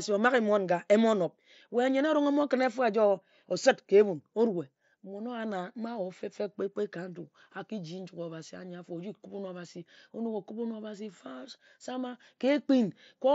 o-mag he mon-nga, emo nob. We nyen erong o-mo kǝn efo eja obo-me omaghe abon a-bho kpe-kpe ka nju, a ki ji nju Obasi, aji kub Obasi ka ekpin, ka